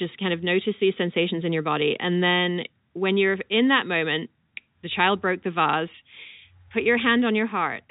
just kind of notice these sensations in your body and then when you're in that moment the child broke the vase put your hand on your heart